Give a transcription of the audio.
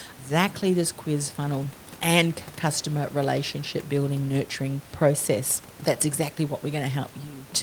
Exactly this quiz funnel and customer relationship building, nurturing process. That's exactly what we're going to help you to